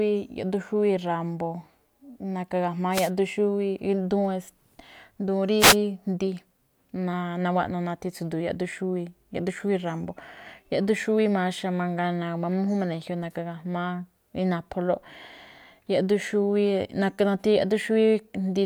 yaꞌduun xúwíi ra̱mbo̱, na̱ka̱ ga̱jma̱á yaꞌduun xúwíi duun rí jndi, nawaꞌno̱ nati tsu̱du̱u̱ yaꞌduun xúwí, yaꞌduun xúwíi rambo̱. Yaꞌduun xúwí maxa mangaa na̱gu̱ma mújúun máꞌ ne ge̱jioꞌ na̱ka ga̱jma̱á rí napholóꞌ, yaꞌduun xúwíi- na̱ka̱ nati yaꞌduun xúwíi jndi